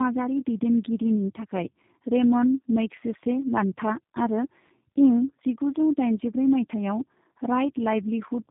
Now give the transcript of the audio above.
समाजारि दैदेनगिरिनि थाखाय रेमन मैगसेसे बान्था आरो इं जिगुजौ दाइनजिब्रै माइथायाव राइट लाइवलीहुड